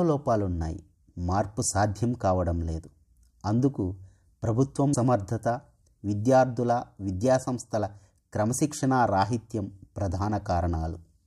లోపాలున్నాయి మార్పు సాధ్యం కావడం లేదు అందుకు ప్రభుత్వం అసమర్థత విద్యార్థుల విద్యాసంస్థల క్రమశిక్షణ రాహిత్యం ప్రధాన కారణాలు